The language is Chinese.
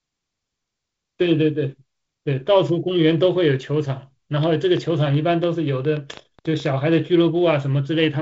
对对对对，到处公园都会有球场，然后这个球场一般都是有的，就小孩的俱乐部啊什么之类，他